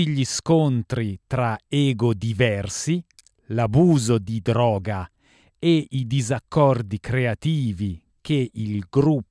gli scontri tra ego diversi, l'abuso di droga e i disaccordi creativi che il gruppo